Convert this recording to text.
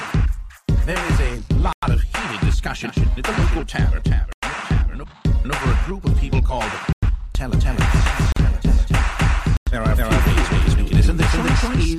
of heated discussion at the local tavern, tavern, tavern, and over a group of people called telepaths. telepaths. telepaths. There are a few ways we can do this, and the choice is to